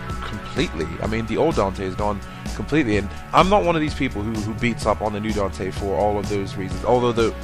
completely. I mean, the old Dante is gone completely, and I'm not one of these people who, who beats up on the new Dante for all of those reasons. Although the